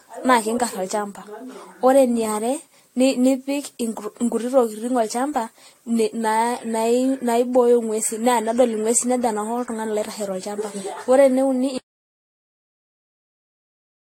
naa inkar olchamba. ore eniare nipik inkuti tokitin olchamba na na naibooyo ngwesin naa tenedol ingwesin nejo lelde oltungani aitahe tolchamba. ore ene